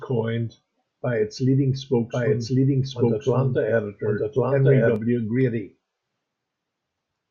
coined by its leading spokesman and "Atlanta" editor Henry W. Grady.